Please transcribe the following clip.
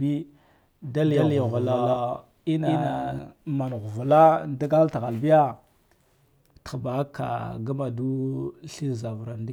bo da li ghuvilla, in man ghuvilla ndigal tighal biya tih bahaka ngun adu thi zabura